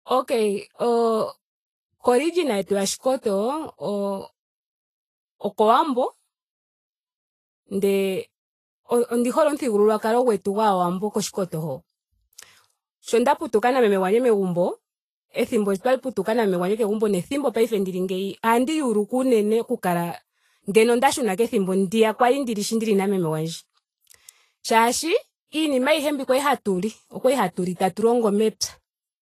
Okay oo ko region yetu ya oshikoto o- okowambo. ndele ondi hole omuthigululwakalo gwetu gwaawambo koshikoto ho. Sho nda putuka na meme gwandje megumbo. ethimbo twa putuka na meme gwandje kegumbo nethimbo paife ndili ngeyi ohandi yuulukwa unene ngeno oku kala nda shuna kethimbo ndiya sho kwali ndishi sho ndili na meme gwandje. Shaashi iinima ayohe kwali hatu li. okwali hatu li tatu longo mepya.